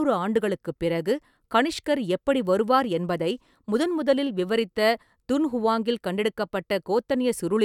ஆண்டுகளுக்குப் பிறகு கனிஷ்கர் எப்படி வருவார் என்பதை முதன்முதலில் விவரித்த துன்ஹுவாங்கில் கண்டெடுக்கப்பட்ட கோத்தனீயச்